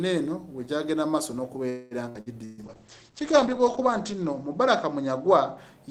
eno we gyagenda maaso n'okubeera nga giddizibwa kigambibwa okuba nti nno mu baraka munyagwa